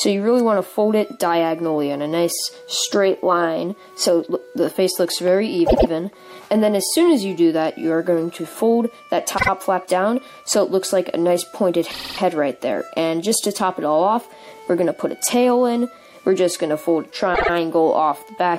So you really want to fold it diagonally in a nice straight line so the face looks very even. And then as soon as you do that, you are going to fold that top flap down so it looks like a nice pointed head right there. And just to top it all off, we're going to put a tail in, we're just going to fold a triangle off the back.